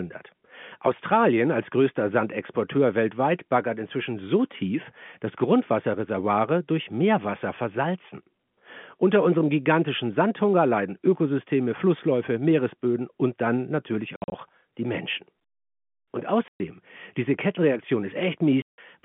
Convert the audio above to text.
Australien als größter Sandexporteur weltweit baggert inzwischen so tief, dass Grundwasserreservoire durch Meerwasser versalzen. Unter unserem gigantischen Sandhunger leiden Ökosysteme, Flussläufe, Meeresböden und dann natürlich auch die Menschen. Und außerdem, diese Kettenreaktion ist echt mies,